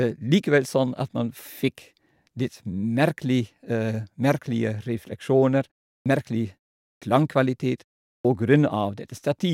det likevel sånn at man fikk litt merkelig merkelige refleksjoner, merkelig klangkvalitet, på grunn av dette stativet.